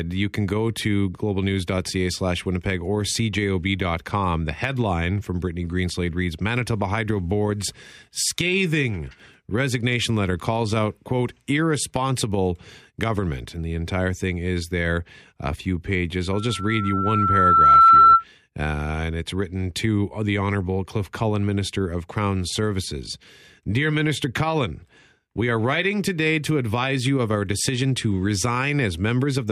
You can go to globalnews.ca slash Winnipeg or cjob.com. The headline from Brittany Greenslade reads Manitoba Hydro Board's scathing resignation letter calls out, quote, irresponsible government. And the entire thing is there, a few pages. I'll just read you one paragraph here. Uh, and it's written to the Honorable Cliff Cullen, Minister of Crown Services. Dear Minister Cullen, we are writing today to advise you of our decision to resign as members of the